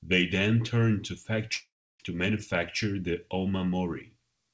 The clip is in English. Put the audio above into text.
They then turn to factories to manufacture the "omamori".